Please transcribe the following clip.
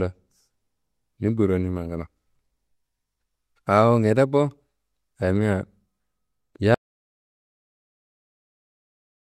ni burowu nima nglawo awo ngede bo ayimea yalla